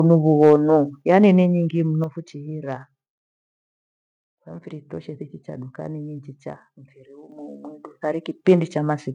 kunu vughonu. Yaani ni nyingi mno fuchihira. Namfiri toshe thikicha dukani ni njecha mfiri umo umwedu thari kipindi chamasikukuu